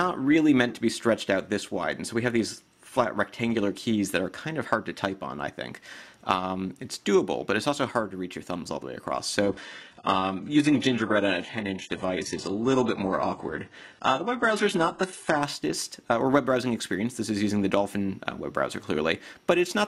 not really meant to be stretched out this wide, and so we have these flat rectangular keys that are kind of hard to type on, I think. Um, it's doable, but it's also hard to reach your thumbs all the way across. So um, using Gingerbread on a 10-inch device is a little bit more awkward. Uh, the web browser is not the fastest, uh, or web browsing experience, this is using the Dolphin uh, web browser clearly, but it's not